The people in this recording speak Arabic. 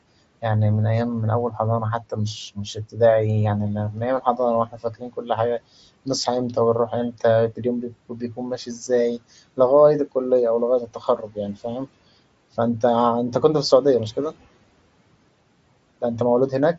يعني من أيام من أول حضانة حتى مش مش ابتدائي يعني لا- من أيام الحضانة وإحنا فاكرين كل حاجة بنصحى إمتى ونروح إمتى اليوم بي- بيكون ماشي إزاي لغاية الكلية أو لغاية التخرج يعني فاهم فأنت أنت كنت في السعودية مش كده؟ لا أنت مولود هناك؟